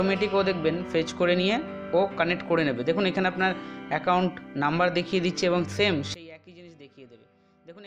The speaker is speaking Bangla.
অটোমেটিক ও দেখবেন ফেচ করে নিয়ে ও কানেক্ট করে নেবে দেখুন এখানে আপনার অ্যাকাউন্ট নাম্বার দেখিয়ে দিচ্ছে এবং সেম সেই একই জিনিস দেখিয়ে দেবে দেখুন